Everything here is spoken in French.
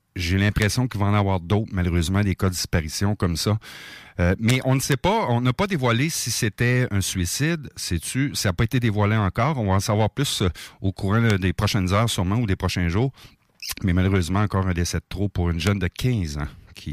j'ai l'impression qu'il va en avoir d'autres, malheureusement, des cas de disparition comme ça. Euh, mais on ne sait pas, on n'a pas dévoilé si c'était un suicide, sais-tu? Ça n'a pas été dévoilé encore. On va en savoir plus euh, au courant euh, des prochaines heures, sûrement, ou des prochains jours. Mais malheureusement, encore un décès de trop pour une jeune de 15 ans